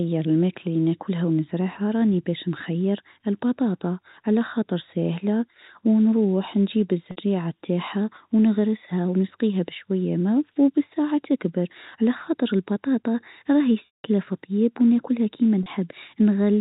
اخير الماكله ناكلها راني باش نخير البطاطا على خاطر سهله ونروح نجيب الزريعه تعها ونغرسها ونسقيها بشويه مو وبالساعة تكبر على خاطر البطاطا راهي سهله فضيه بناكلها كيما نحب نغليها